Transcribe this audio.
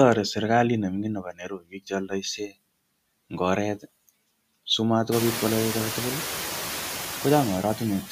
serikalit ne ming'in nebo Nairobi biik che aldoishie eng oret, simatkobit bolotet age tugul, kochang oratunwek